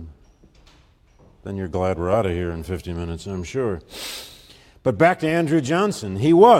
then you're glad we're out of here in 50 minutes, I'm sure. But back to Andrew Johnson. He was,